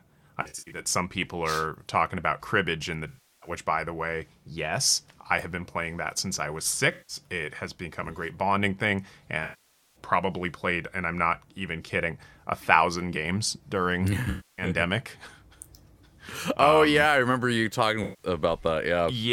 I see that some people are talking about cribbage in the which, by the way, yes, I have been playing that since I was six. It has become a great bonding thing, and probably played, and I'm not even kidding, a thousand games during pandemic. Oh um, yeah, I remember you talking about that. Yeah.